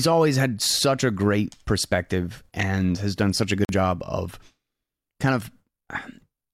always had such a great perspective and has done such a good job of kind of